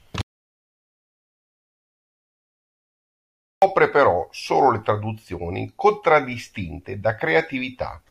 copre però solo le traduzioni contraddistinte da creatività.